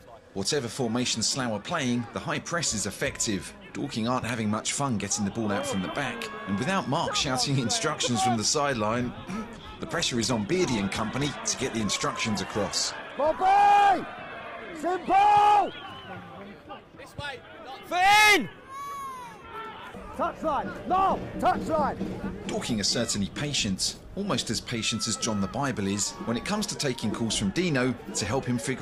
Whatever formation Slough are playing, the high press is effective. Dorking aren't having much fun getting the ball out from the back, and without Mark shouting instructions from the sideline, the pressure is on Beardy and company to get the instructions across. Bobby! Simple! This way, not Finn! Touchline! No! Touchline! Dorking is certainly patient, almost as patient as John the Bible is, when it comes to taking calls from Dino to help him figure